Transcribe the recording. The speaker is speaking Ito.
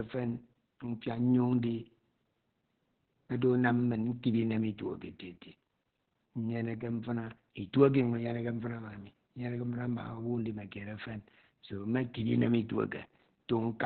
efen nyun mfiak nyon ndi. oro anam mi nkip inem itu eke eti eti. nyeneke mfina itu eke nka inyeneke mfina ma mai. inyeneke mfina ma owu ndimekied efen so mekip inem ini eke tono